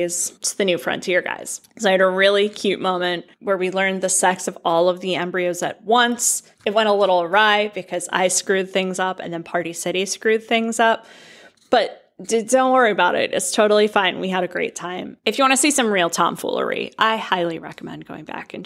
it's the new frontier, guys. So I had a really cute moment where we learned the sex of all of the embryos at once. It went a little awry because I screwed things up and then Party City screwed things up. But don't worry about it. It's totally fine. We had a great time. If you want to see some real tomfoolery, I highly recommend going back and